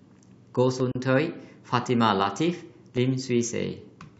Goh Soon Tioe Fatimah Lateef Lim Swee Say